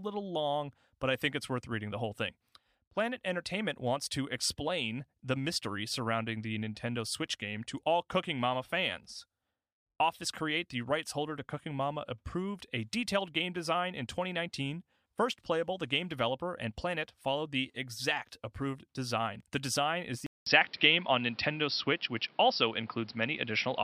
little long, but I think it's worth reading the whole thing. Planet Entertainment wants to explain the mystery surrounding the Nintendo Switch game to all Cooking Mama fans. Office Create, the rights holder to Cooking Mama, approved a detailed game design in 2019. First Playable, the game developer, and Planet followed the exact approved design. The design is the exact game on Nintendo Switch, which also includes many additional